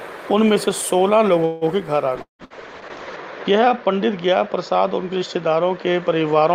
उनमें से 16 लोगों के घर आ गई यह पंडित गया प्रसाद उनके रिश्तेदारों के परिवारों